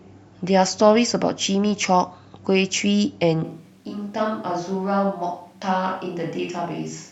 there are stories about Jimmy Chok Kin Chui and Intan Azura Mokhtar in the database